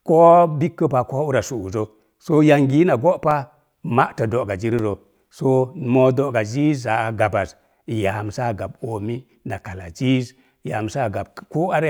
koo bik kəpa, koo ura koo ura su'uzə. soo yangi ina go'pa, ma'tə do'ga ziri rə. soo moo do'go ziiz a gabaz, yaam saa gab oomi na ziiz, yaam saa gab koo areya